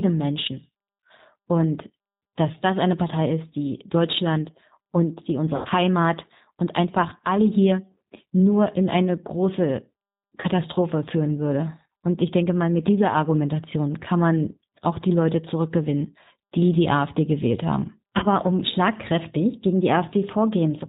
Menschen. Und dass das eine Partei ist, die Deutschland und die unsere Heimat und einfach alle hier nur in eine große Katastrophe führen würde. Und ich denke mal, mit dieser Argumentation kann man auch die Leute zurückgewinnen, die die AfD gewählt haben. Aber um schlagkräftig gegen die AfD vorgehen zu